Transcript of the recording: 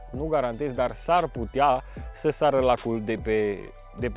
nu garantez, dar s-ar putea să sară lacul de pe de pe